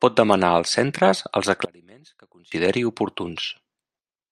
pot demanar als centres els aclariments que consideri oportuns.